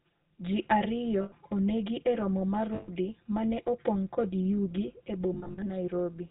ji ariyo onegi e romo mar Rodi mane opong' kod yugi e boma ma Nairobi